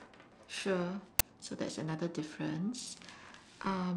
sure so that's another difference um